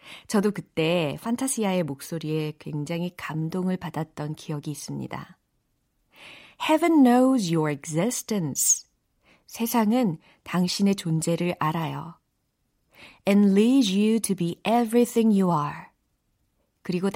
저도 그때 판타시아의 목소리에 굉장히 감동을 받았던 기억이 있습니다. Heaven knows your existence. 세상은 당신의 존재를 알아요. And l e a d you to be everything you are. 그리고